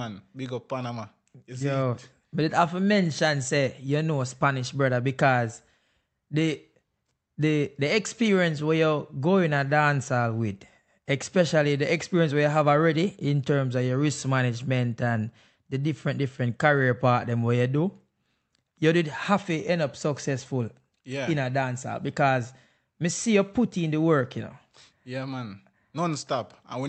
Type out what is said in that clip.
man. Big up Panama. Is Yo, it? But it have to mention say you know Spanish brother because the the the experience where you're going a dance hall with, especially the experience where you have already in terms of your risk management and the different different career part them where you do, you did have to end up successful yeah. in a dance hall because me see you put in the work, you know. Yeah man. Non stop. I will